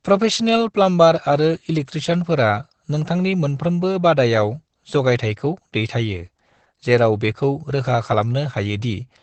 professional plumber आरो इलेक्ट्रिसियानफोरा नोंथांनि मोनफ्रोमबो बादायाव जगायथाइखौ दैथायो जेराव बेखौ रोखा खालामनो हायो दि